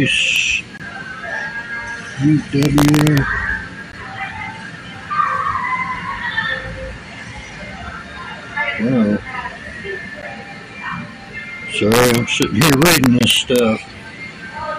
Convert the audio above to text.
Reese, UW. Well, Sorry, I'm sitting here reading this stuff.